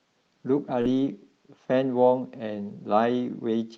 Lut Ali Fann Wong and Lai Weijie